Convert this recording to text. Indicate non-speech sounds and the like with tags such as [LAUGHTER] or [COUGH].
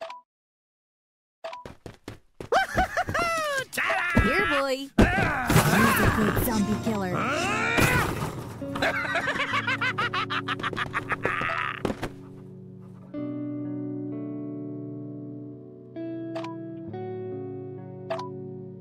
Billy. He's a good zombie killer. [LAUGHS]